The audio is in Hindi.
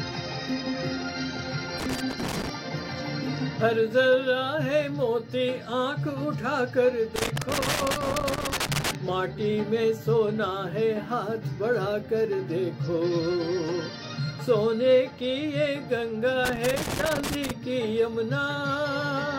हर जरा है मोती आंख उठा कर देखो माटी में सोना है हाथ बढ़ा कर देखो सोने की ये गंगा है चांदी की यमुना